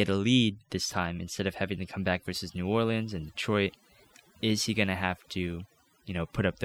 get a lead this time, instead of having to come back versus New Orleans and Detroit, is he going to have to, you know, put up